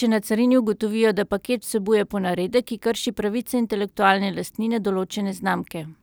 če na carini ugotovijo, da paket vsebuje ponaredek, ki krši pravice intelektualne lastnine določene znamke?